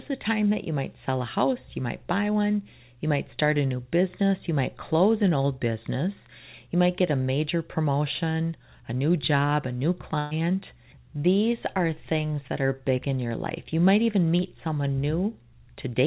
is the time that you might sell a house, you might buy one, you might start a new business. You might close an old business. You might get a major promotion, a new job, a new client. These are things that are big in your life. You might even meet someone new to